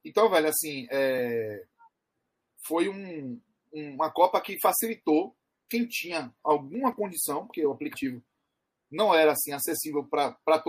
Então, velho, assim, é... foi um, uma Copa que facilitou quem tinha alguma condição, porque o aplicativo não era assim acessível para